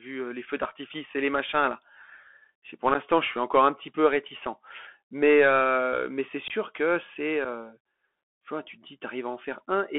vu les feux d'artifice et les machins, là, pour l'instant, je suis encore un petit peu réticent. Mais, mais c'est sûr que c'est tu te dis, tu arrives à en faire un et